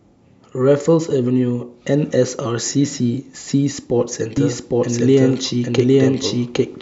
Raffles Avenue N S R C C Sea Sports Centre and Lian Chee Kek Temple